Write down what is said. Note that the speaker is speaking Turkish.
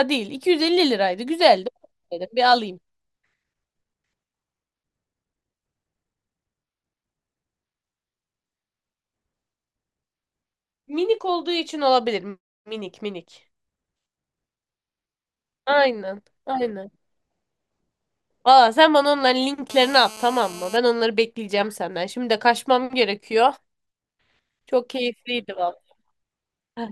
değil. 250 liraydı. Güzeldi. Dedim bir alayım. Minik olduğu için olabilir. Minik minik. Aynen. Aynen. Aa, sen bana onların linklerini at tamam mı? Ben onları bekleyeceğim senden. Şimdi de kaçmam gerekiyor. Çok keyifliydi valla.